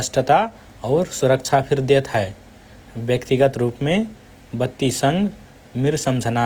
स्पष्टता और सुरक्षा फिर देत हए । व्यक्तिगत रुपमे बत्तीसँग मिर सम्झनामे